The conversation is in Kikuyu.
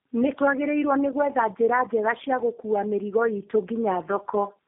Nĩtwagĩrĩirwo nĩ gwetha njĩra njega cia gũkua mĩrigo itũ nginya thoko